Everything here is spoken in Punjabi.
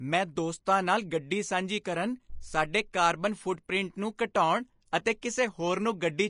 ਮੈਂ ਦੋਸਤਾਂ ਨਾਲ ਗੱਡੀ ਸਾਂਝੀ ਕਰਨ, ਸਾਡੇ ਕਾਰਬਨ ਫੁੱਟਪ੍ਰਿੰਟ ਨੂੰ ਘਟਾਉਣ ਅਤੇ ਕਿਸੇ ਹੋਰ ਨੂੰ ਗੱਡੀ